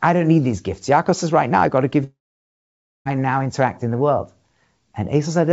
I don't need these gifts. Yaakov says, right now, I've got to give I now interact in the world. And Esau says, I